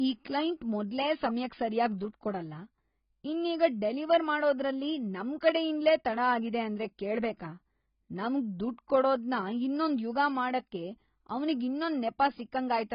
ಈ ಕ್ಲೈಂಟ್ ಮೊದ್ಲೇ ಸಮಯಕ್ ಸರ್ಯಾಗ್ ದುಡ್ಡ್‌ ಕೊಡಲ್ಲ‌, ಇನ್ನೀಗ ಡೆಲಿವರ್‌ ಮಾಡೋದ್ರಲ್ಲಿ ನಮ್ಕಡೆಯಿಂದ್ಲೇ ತಡ ಆಗಿದೆ ಅಂದ್ರೆ ಕೇಳ್ಬೇಕಾ,‌ ನಮ್ಗ್‌ ದುಡ್ಡ್‌ ಕೊಡೋದ್ನ ಇನ್ನೊಂದ್‌ ಯುಗ ಮಾಡಕ್ಕೆ ಅವ್ನಿಗಿನ್ನೊಂದ್ ನೆಪ ಸಿಕ್ಕಂಗಾಯ್ತಷ್ಟೇ